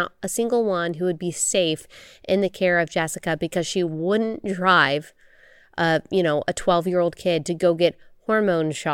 not a single one who would be safe in the care of Jessica because she wouldn't drive, a, uh, you know, a 12 year old kid to go get hormone shot,